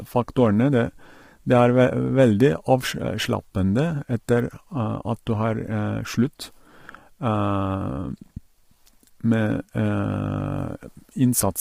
faktorene, det det er ve veldig avsj slappende etter at du har slutt med innsatsen.